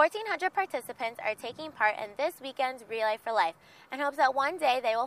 1,400 participants are taking part in this weekend's Relay for Life in hopes that one day they will